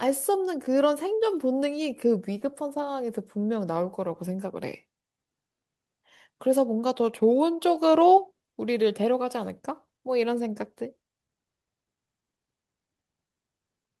알 수 없는 그런 생존 본능이 그 위급한 상황에서 분명 나올 거라고 생각을 해. 그래서 뭔가 더 좋은 쪽으로 우리를 데려가지 않을까? 뭐 이런 생각들.